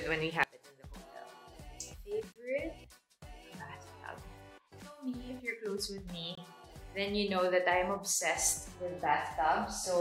when we have it in the hotel. Favorite bathtub. You know me, if you're close with me, then you know that I'm obsessed with bathtubs.